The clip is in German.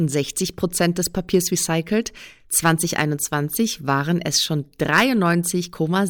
68 Prozent des Papiers recycelt, 2021 waren es schon 93,7